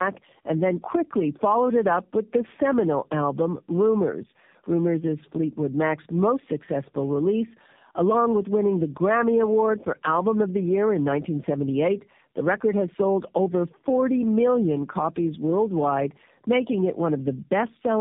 Mac, and then quickly followed it up with the seminal album, Rumors. Rumors is Fleetwood Mac's most successful release. Along with winning the Grammy Award for Album of the Year in 1978, the record has sold over 40 million copies worldwide, making it one of the best selling